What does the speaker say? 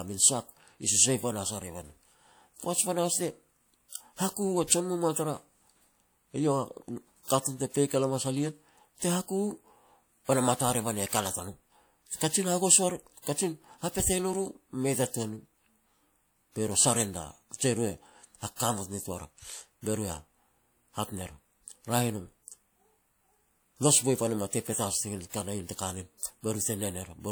min sak i susei panahas a revan. Poaj panahas te haku u a jon momoa tara iau a katun te peik el a masal ien, te haku u ba na mata revan e kalat a no. Ti kajin hagos, kajin hapetel u ru, mei ta tuan u, be ru surrender, je ru hakakamot nitoar, be ru e hat ner, "Raeh i no, nous boi pan e moa tei Petats te ka na nien ta kanen, be ru te nen er, be